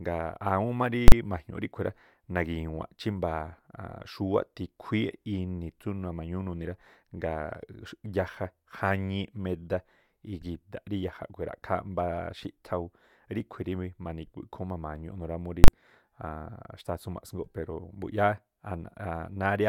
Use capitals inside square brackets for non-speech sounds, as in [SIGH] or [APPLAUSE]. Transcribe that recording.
ngaa̱ awúún má rí ma̱jñu̱u̱ꞌ ríꞌkhui̱ rá, nagi̱wa̱nꞌ chímba̱a̱ xúwáꞌ tikhuíí ini̱ tsú nama̱ñúú nuni̱ rá, ngaa̱ yaja jañiiꞌ meda igi̱da̱ꞌ rí yaja aꞌkhui̱ ra̱ꞌkháá mbá xíthá ú. Ríꞌkhui̱ rí mani̱guꞌ ikhúún rí ma̱ma̱ñu nuu̱ rá murí [HESITATION] xtáa̱ tsú maꞌsngóꞌ pero mbu̱yáá [HESITATION] náá rí